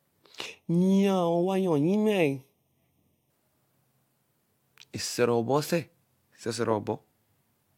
yia owa a-yɔ nnyimẹ-e. Ɛsɔrua ɔbɔ sɛ. Sɛ esɔ-sõru